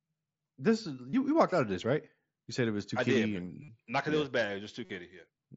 this is, you you walked out of this right? You said it was too I kitty did, and not because yeah. it was bad. It was just too kitty. Yeah.